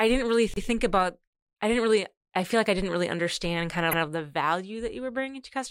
I didn't really think about, I didn't really, I feel like I didn't really understand kind of the value that you were bringing to